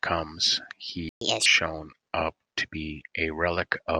comes he is shown up to be a relic